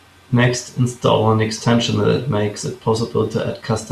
Next, install an extension that makes it possible to add custom